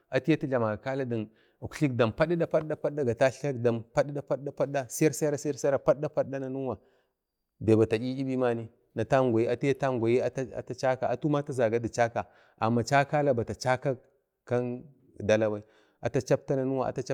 atu jlamaga kala dik uk'yek dam padida-padida, ser-sera padida-padida, ser-sera ser-sera nanuwa be bata 'yi 'yibimani atuyi atangwayi atchaka atuma atuzaga da chaka ama chakala bata kan dala bai atchapta nanuwa